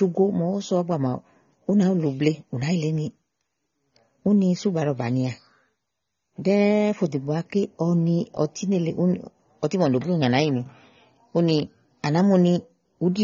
jò go màa ɔ wó so ábua ú nà wùlì uble úni sú ba ɖɔ bànià ɖɛ́ɛ fò dò ìgbè màa ɔ ni ɔti nélèe ɔúni à nàá mu ni ùú ɖi